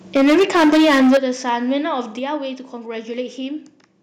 and every company under the sun went out of their way to congratulate him